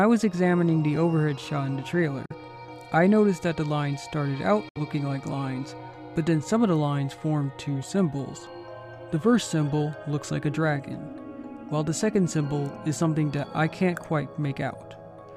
was examining the overhead shot in the trailer, I noticed that the lines started out looking like lines, but then some of the lines formed two symbols. The first symbol looks like a dragon, while the second symbol is something that I can't quite make out.